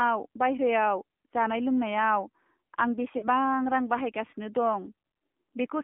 बायह्रायाव जानाय लोंनायाव आं बेसेबां रां बाहायगासिनो दं, बेखौ